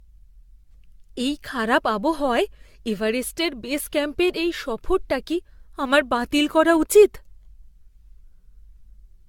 এই খারাপ আবহাওয়ায় এভারেস্টের বেস ক্যাম্পের এই সফরটা কি আমার বাতিল করা উচিত?